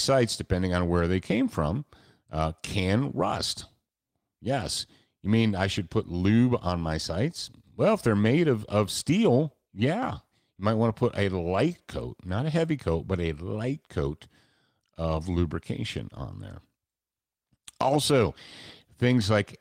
sights, depending on where they came from, uh, can rust. Yes. You mean I should put lube on my sights? Well, if they're made of, of steel, yeah. You might want to put a light coat, not a heavy coat, but a light coat of lubrication on there. Also, things like